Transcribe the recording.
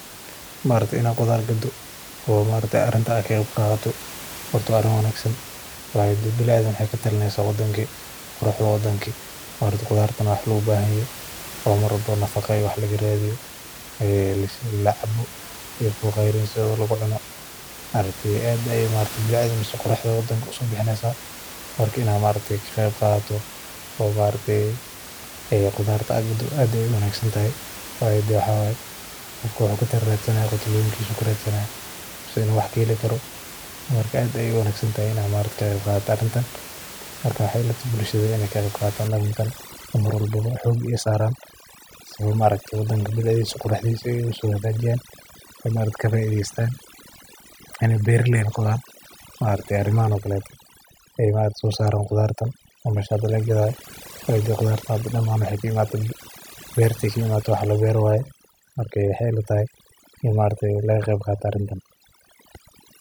In la qurxiyo qado waa arrin wanaagsan. Waxay ka tarjumaysaa quruxda waddanka iyo bilicda. Qudradda loo baahan yahay nafaco ayaa laga helaa, waxaana lagu cunaa si caafimaad leh. Bilicda waddanka ayey u soo baxinaysaa. Inaad ka qayb qaadato oo aad qudaarto waa arrin aad u wanaagsan. Qof qudaar ku nool yahay wuxuu ka faa’iidaysanayaa bulshadana wuu ka qayb qaadanayaa, isagoo xoogga saaraya quruxda iyo bilicda waddanka. Waa in laga faa’iidaysto qudaar kasoo baxda beerta, waana muhiim in laga qayb qaato arrintan.